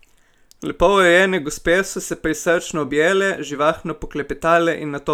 Lepo urejene gospe so se prisrčno objele, živahno poklepetale in nato